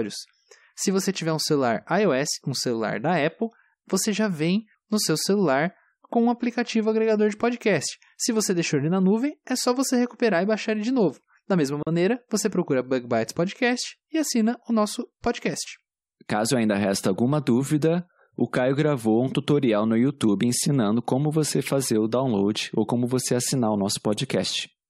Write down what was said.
Se você tiver um celular iOS, um celular da Apple, você já vem no seu celular com um aplicativo agregador de podcast. Se você deixou ele na nuvem, é só você recuperar e baixar ele de novo. Da mesma maneira, você procura Bug Bites Podcast e assina o nosso podcast. Caso ainda resta alguma dúvida, o Caio gravou um tutorial no YouTube ensinando como você fazer o download ou como você assinar o nosso podcast.